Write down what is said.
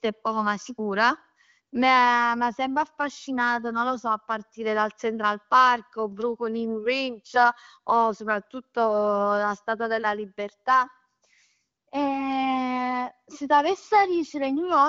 è poc ma sicur, m'ha semp affascinato, non lo so, a partire dal Central Park, 'o Brooklyn Bridge, o soprattutto 'a Statua della Libertà. Si t'avesse dicere New